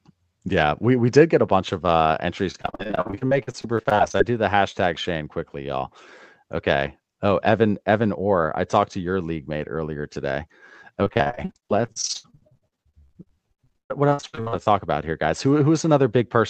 Yeah, we, we did get a bunch of uh, entries come in though. We can make it super fast. I do the hashtag Shane quickly, y'all. Okay. Oh, Evan Evan Orr, I talked to your league mate earlier today. Okay, let's. What what else do we want to talk about here, guys? Who who's another big person